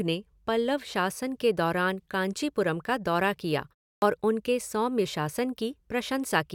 ने पल्लव शासन के दौरान कांचीपुरम का दौरा किया और उनके सौम्य शासन की प्रशंसा